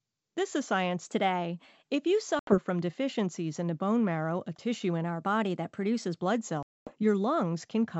This is Science Today. If you suffer from deficiencies in the bone marrow, a tissue in our body that produces blood cells, your lungs can come